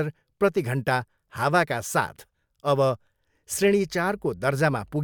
प्रतिघन्टा हावाका साथ अब श्रेणी चारको दर्जामा